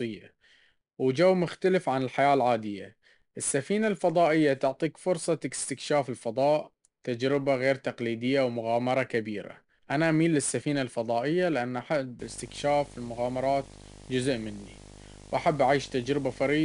وجو مختلف عن الحياة العادية. السفينة الفضائية تعطيك فرصة استكشاف الفضاء، تجربة غير تقليدية ومغامرة كبيرة. أنا أميل للسفينة الفضائية، لأن حب الاستكشاف والمغامرة جزء مني، وأحب أعيش تجربة فريدة